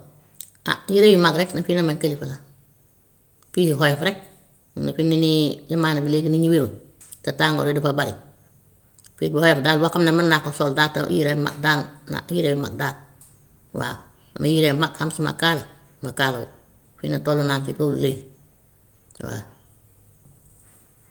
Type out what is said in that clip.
ah yére yu mag rek ndax fi ne man kilifa laa piis yu oyof rek, xam nga fi mu ne nii jamano bi léegi nit ñi wéruñ te tàngoor bi dafa bari, piis bu oyof daal boo xam ne mën naa koo sol daa te yére mag daal nekk yére yu mag daal waaw, am yére yu mag am suma kaala ma kaalawu, xëy na toll naa si foofu léegi waa.